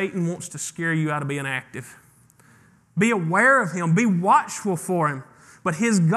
wants to scare you out of being active. Be aware of him, be watchful for him. But his